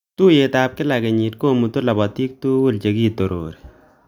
Tuiyetab kila kenyit komutu lapatik tugul che kitorori